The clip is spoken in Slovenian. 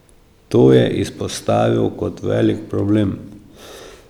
To je izpostavil kot velik problem.